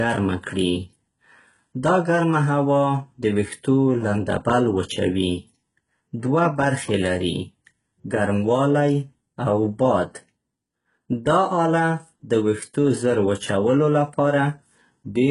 ګرمه کړي. دا ګرمه هوا د ویښتو لندبل وچوي. دوه برخې لري: ګرموالی او باد. دا اله د ویښتو زر وچولو لپاره